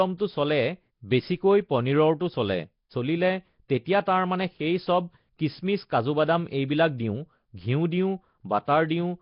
ডমটো চলে বেছিকৈ পনীৰৰটো চলে, চলিলে তেতিয়া তাৰমানে সেই সব কিচমিচ কাজু বাদাম এইবিলাক দিওঁ, ঘিঁউ দিওঁ, বাটাৰ দিওঁ,